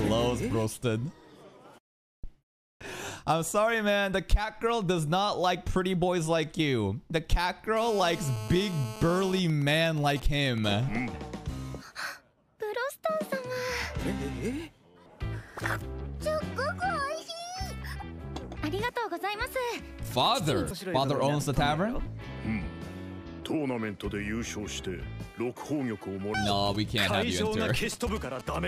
loves Broston. I'm sorry, man. The cat girl does not like pretty boys like you. The cat girl likes big, burly man like him. Father! Father owns the tavern? No, we can't have you enter.